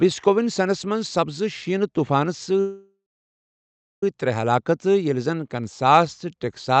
وسکونسنَس منٛز سپزٕ شیٖنہٕ طوٗفانہ سۭتۍ ترٛےٚ ہلاکتہٕ ییٚلہِ زِن کنساس تہٕ ٹیکساس